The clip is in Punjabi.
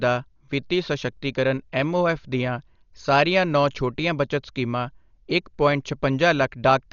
ਦਾ ਵਿੱਤੀ ਸਸ਼ਕਤੀਕਰਨ ਐਮਓਐਫ ਦੀਆਂ ਸਾਰੀਆਂ ਨੌਂ ਛੋਟੀਆਂ ਬਚਤ ਸਕੀਮਾਂ ਇੱਕ ਪੋਇੰਟ ਛਪੰਜਾ ਲੱਖ ਡਾਕਘਰਾਂ